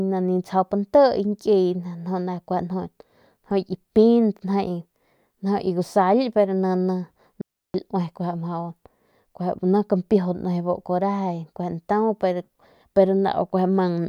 nip tsjau nte ki nkiey njo ne njo ki pint njo ki gusail pero kueje campiujun kuaju reje ntau pero kueje nau man